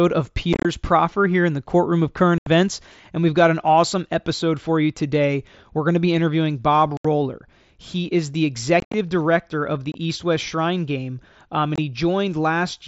of Peter's Proffer here in the courtroom of current events. And we've got an awesome episode for you today. We're going to be interviewing Bob Roller. He is the executive director of the East West Shrine Game, um, and he joined last